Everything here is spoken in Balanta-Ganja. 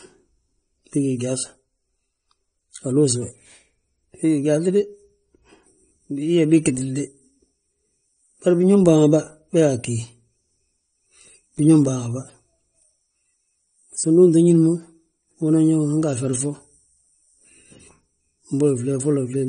bégi gyaaŧ, aluus we bégi gyaaŧi de. Bii yyaa bii ggitili de, bari biñóbm bàmaba, begaa ggí, biñób bàmaba. Baso ndu uto ñín mo, unan yaa unan ga a feri fo, mbolo flee folo,